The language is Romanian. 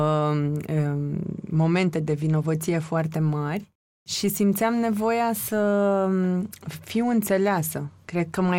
uh, uh, momente de vinovăție foarte mari și simțeam nevoia să um, fiu înțeleasă. Cred că mai